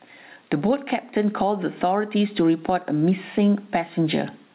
the boat captain called the authorities to report a missing passenger